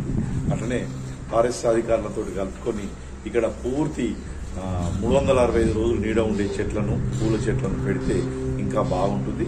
అట్లనే ఫారెస్ట్ అధికారులతో కలుపుకొని ఇక్కడ పూర్తి మూడు వందల అరవై ఐదు రోజులు నీడ ఉండే చెట్లను పూల చెట్లను పెడితే ఇంకా బాగుంటుంది